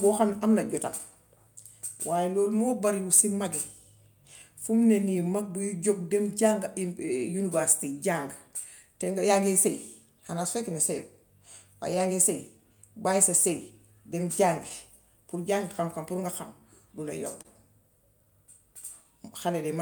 boo xam ne am na jotam waaye loolu moo bariwul si mag yi. Fim ne nii mag buy jóg dem jàngi university jàng te yaa ngay sëy xanaa su fekkee sëyoo waaye yaa ngee sëy bàyyi sa sëy, dem jàngi pour jàngi xam-xam pour nga xam loola yombut; xale de man